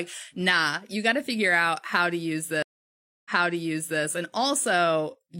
like, nah, you got to figure out how to use this, and also